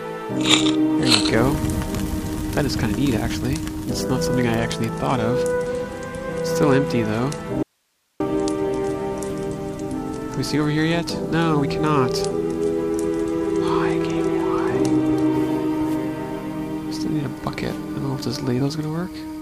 There you go. That is kind of neat, actually. It's not something I actually thought of. Still empty, though. Can we see over here yet? No, we cannot. Why, game, why? Still need a bucket. I don't know if this ladle's gonna work.